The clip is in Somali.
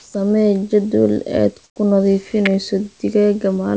Samee jadwal aad ku nadiifinayso digaagga maalin